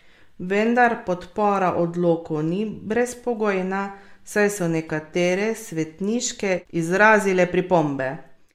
Vendar podpora odloku ni brezpogojna, saj so nekatere svetniške izrazile pripombe.